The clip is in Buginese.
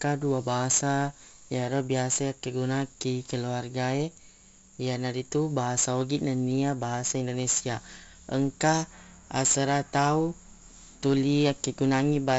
dua bahasa yaro biasa yakkegunang ki keluarga e iyanaritu bahasa ogi nennia bahasa indonesia engka asera tau tuli yakkegunangngi